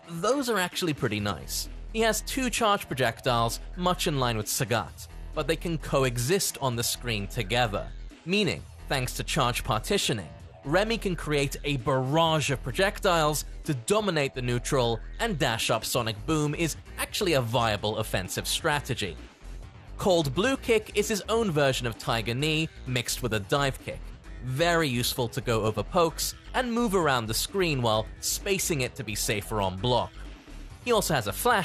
those are actually pretty nice. He has two charge projectiles, much in line with Sagat, but they can coexist on the screen together, meaning, thanks to charge partitioning, Remy can create a barrage of projectiles to dominate the neutral, and dash up Sonic Boom is actually a viable offensive strategy, Cold Blue Kick is his own version of Tiger Knee mixed with a dive kick. Very useful to go over pokes and move around the screen while spacing it to be safer on block. He also has a flash